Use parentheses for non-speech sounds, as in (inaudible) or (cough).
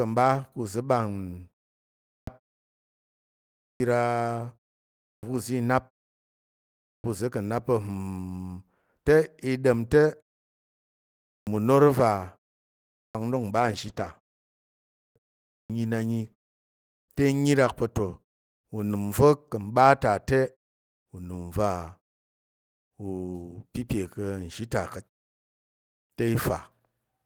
ka̱ mɓa kang uza̱ ɓang apir a va̱ uza̱ i nap tə pa̱ uza̱ ka̱ nnap pa̱ (hesitation) te i ɗom te, unoro va ka̱ inok mɓa nzhi ta nyi na nyi, te nyi rak pa̱ to unəm va̱ ka̱ mɓa ta te unəm va upipe ka̱ nzhi ta ka̱t, i fa